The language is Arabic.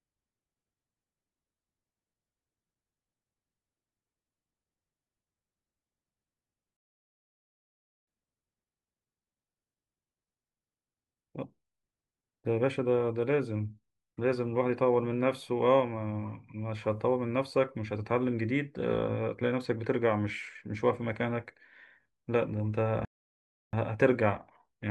ده يا باشا ده ده لازم لازم الواحد يطور من نفسه اه ما مش هتطور من نفسك مش هتتعلم جديد آه تلاقي نفسك بترجع مش مش واقف في مكانك لا ده انت ه- هترجع يعني